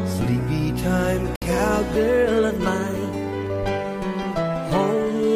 Sleepy time cowgirl of mine. Home